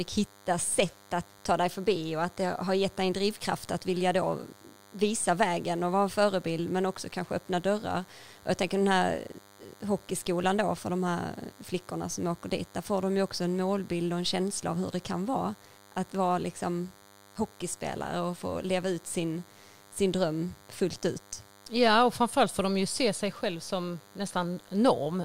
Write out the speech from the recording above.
hitta sätt att ta dig förbi och att det har gett dig en drivkraft att vilja då visa vägen och vara en förebild men också kanske öppna dörrar. Och jag tänker den här eh, hockeyskolan då för de här flickorna som åker dit, där får de ju också en målbild och en känsla av hur det kan vara att vara liksom hockeyspelare och få leva ut sin, sin dröm fullt ut. Ja, och framförallt får de ju se sig själv som nästan norm.